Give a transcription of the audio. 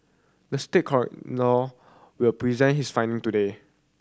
the state coroner will present his finding today